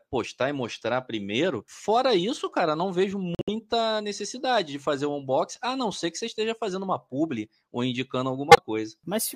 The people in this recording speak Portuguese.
postar e mostrar primeiro. Fora isso, cara, não vejo muita necessidade de fazer um unboxing, a não ser que você esteja fazendo uma publi ou indicando alguma coisa. Mas